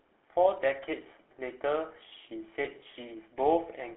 four decades later she said she is both